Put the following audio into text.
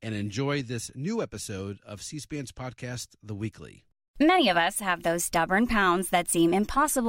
and enjoy this new episode of C SPAN's podcast, The Weekly. Many of us have those stubborn pounds that seem impossible